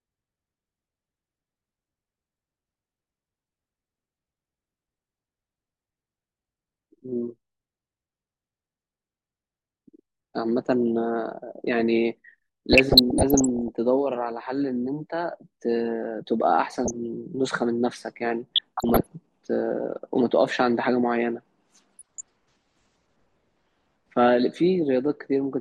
مم. عامة آه، يعني لازم لازم تدور على حل ان انت ت- تبقى احسن نسخة من نفسك يعني وما ت... وما تقفش عند حاجة معينة ففي رياضات كتير ممكن